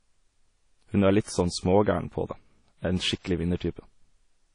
Hun er litt sånn smågæren på det , en skikkelig vinnertype.